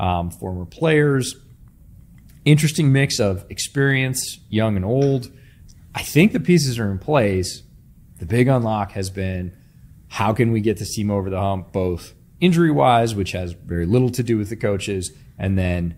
um, former players. Interesting mix of experience, young and old. I think the pieces are in place. The big unlock has been how can we get this team over the hump, both injury wise, which has very little to do with the coaches, and then